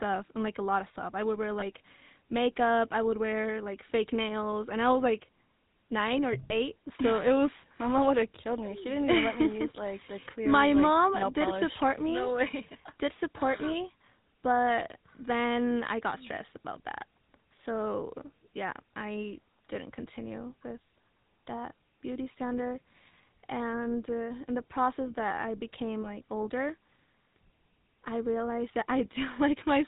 stuff and like a lot of stuff. I would wear like makeup. I would wear like fake nails, and I was like nine or eight, so it was. my mom would have killed me. She didn't even let me use like the clear. My like, mom did polish. support me. No way. did support me, but then I got stressed about that. So yeah, I didn't continue with that beauty standard. And uh, in the process that I became like older, I realized that I do like